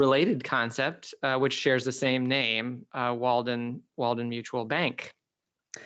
related concept, uh, which shares the same name, uh, Walden Walden Mutual Bank.